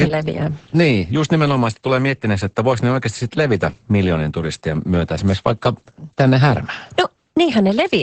sit, leviää. Niin, just nimenomaan sitten tulee miettineeksi, että voiko ne oikeasti sitten levitä miljoonien turistien myötä esimerkiksi vaikka tänne härmään. No, niinhän ne leviää.